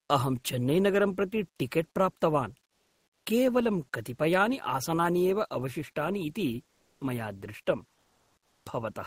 अहं चेन्नैनगरं प्रति टिकेट् प्राप्तवान्, केवलं कतिपयानि आसनानि एव अवशिष्टानि इति मया दृष्टम्, भवतः